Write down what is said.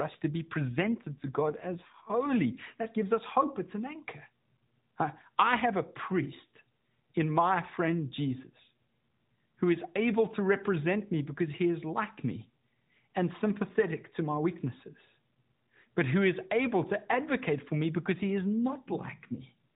us to be presented to God as holy. That gives us hope, it's an anchor. I have a priest in my friend Jesus who is able to represent me because he is like me and sympathetic to my weaknesses, but who is able to advocate for me because he is not like me